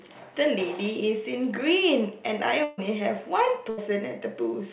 that lady is in green and I only have one person at the booth